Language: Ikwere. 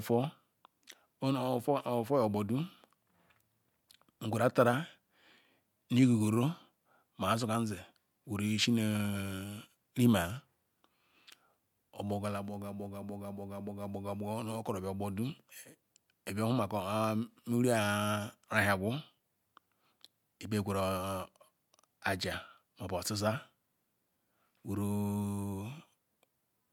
offor owere offor joh ogbordu ngwere atara ni igigoro mah azu kam zim ngwere nyishi nu rima ogboruyala gborga ibia huma kor mini wuri-a nyagu ibia gwere ajah mahbu oziza gweru